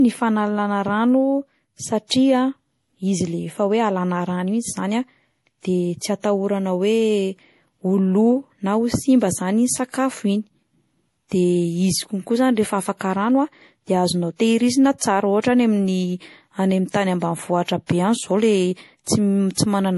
ny fanalana rano satria izy le efa hoe alana rano iny zany a, de tsy atahorana hoe ho lo na ho simba zany iny sakafo iny, de izy konko zany rehefa afaka rano a de azonao tehirizina tsara, ohatra hoe any amin'ny- any amin'ny tany ambanivohitra be any izao le tsy m- tsy manana